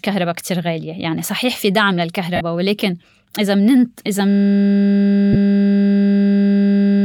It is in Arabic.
كهرباء كتير غاليه يعني صحيح في دعم للكهرباء ولكن إذا مننت... إذا